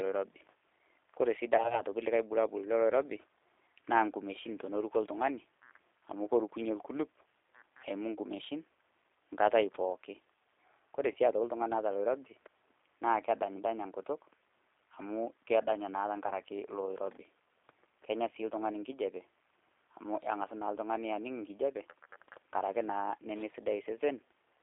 loirobi . Kore sii duake likai irbulabul loloirobi naa nkumeshiin tonoruko ltung'ani amu korukunye lkuluup aimuu nkumeshiin nkaatai pookin. Kore sii aitoki ltung'ani oota loirobi naa kedany danya nkutuuk amu keedanya naa tang'araki loloirobi. Kenyaa sii ltung'ani nkijeepe amu aing'aas naa ltung'ani aniing' nkijepee ng'araki naa nemee sidai sesen